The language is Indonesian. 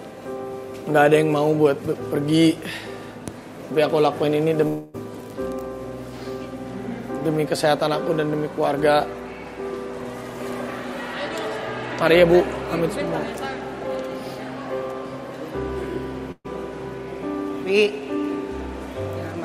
nggak ada yang mau buat pergi tapi aku lakuin ini demi demi kesehatan aku dan demi keluarga Mari ya Bu, amit semua. Bi,